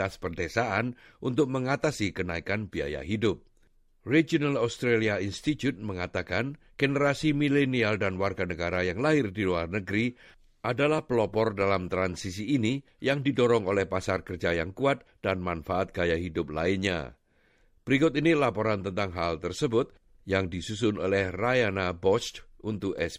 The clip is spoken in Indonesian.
perdesaan untuk mengatasi kenaikan biaya hidup. Regional Australia Institute mengatakan generasi milenial dan warga negara yang lahir di luar negeri adalah pelopor dalam transisi ini yang didorong oleh pasar kerja yang kuat dan manfaat gaya hidup lainnya. Berikut ini laporan tentang hal tersebut yang disusun oleh Rayana Bosch untuk